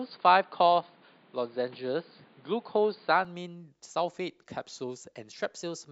five Cough Lozenges Glucosamine Sulfate Capsules and Strepsils